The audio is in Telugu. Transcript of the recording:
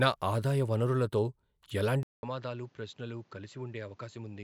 నా ఆదాయ వనరులతో ఎలాంటి ప్రమాదాలు, ప్రశ్నలు కలిసి ఉండే అవకాశం ఉంది?